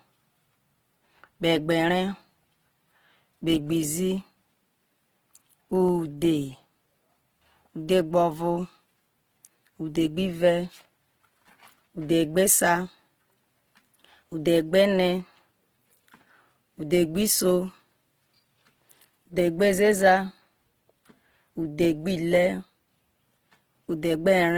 kpegbo ere kpegbo izi lidhe udhgbovo udhegbeive udhe gbo esa ughego ene udeghbo ene udhegbo ile udhegbo ere